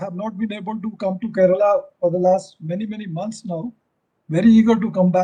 have not been able to come to Kerala for the last many, many months now. Very eager to come back